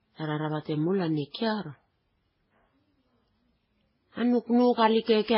tar a ravate mula nikiar anuknuk alik keke